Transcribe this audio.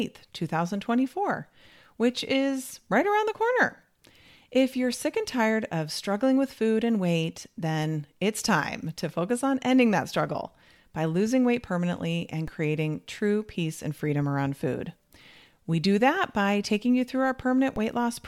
8th, 2024, which is right around the corner. If you're sick and tired of struggling with food and weight, then it's time to focus on ending that struggle by losing weight permanently and creating true peace and freedom around food. We do that by taking you through our permanent weight loss